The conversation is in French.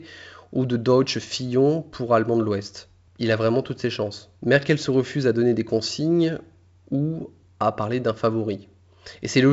ou de Deutsche Fillon pour Allemands de l'Ouest. Il a vraiment toutes ses chances. Merkel se refuse à donner des consignes ou à parler d'un favori. Et c'est